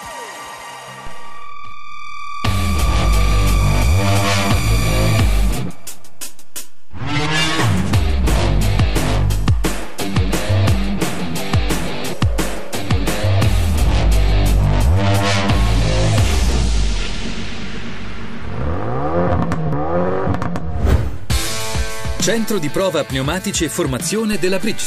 Centro di prova pneumatici e formazione della Bridgestone.